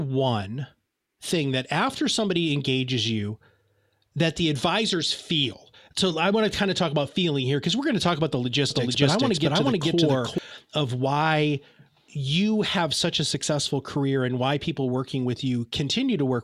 one thing that after somebody engages you, that the advisors feel? So I want to kind of talk about feeling here because we're going to talk about the logistics, but I want to get to the core of why you have such a successful career and why people working with you continue to work